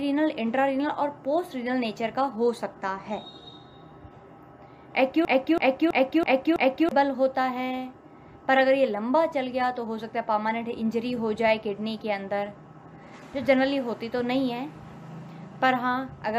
renal intra renal और post renal nature का हो सकता है एक्यूट रिवर्सिबल होता है पर अगर ये लंबा चल गया तो हो सकता है पर्मानेंट इंजरी हो जाए किडनी के अंदर जो जनरली होती तो नहीं है पर हाँ अगर